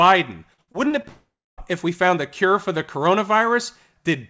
Biden? Wouldn't it if we found a cure for the coronavirus? Did